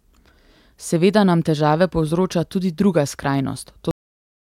Seveda nam težave povzroča tudi druga skrajnost, to